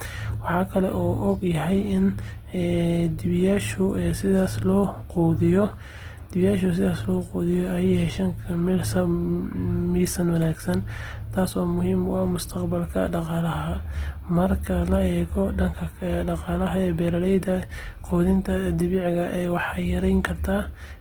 Waxaa kaloo la og yahay in dibiyaasha sidaas loo quudiyo ay yeeshaan miisaan wanaagsan, taasoo muhiim u ah mustaqbalkooda dhaqaalaha. Marka la eego dhanka dhaqaalaha beeraleyda, quudinta dabiiciga ah waxay yarayn kartaa